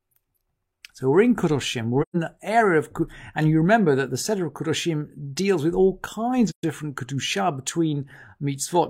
So we're in Kudoshim, we're the area of, and you remember that the sedra of Kudoshim deals with all kinds different Kudusha between mitzvot